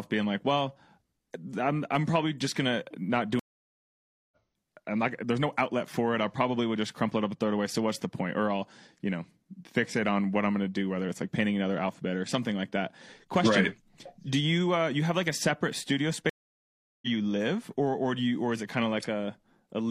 being like, well, I'm I'm probably just gonna not do I'm not. There's no outlet for it. I probably would just crumple it up and throw it away. So what's the point? Or I'll you know fix it on what I'm gonna do, whether it's like painting another alphabet or something like that. Question. Right. Do you uh, you have like a separate studio space you live, or or do you or is it kind of like a a